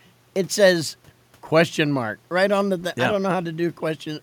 it says question mark right on the. Th- yeah. I don't know how to do question.